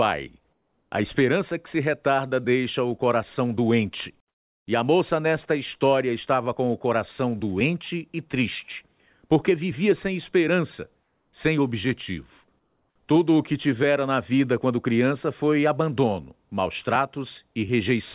vai? A esperança que se retarda deixa o coração doente. E a moça nesta história estava com o coração doente e triste, porque vivia sem esperança, sem objetivo. Tudo o que tivera na vida quando criança foi abandono, maus tratos e rejeição.